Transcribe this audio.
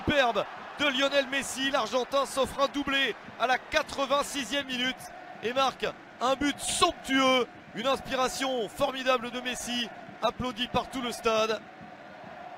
superbe de Lionel Messi. L'Argentin s'offre un doublé à la 86e minute et marque un but somptueux. Une inspiration formidable de Messi, applaudi par tout le stade.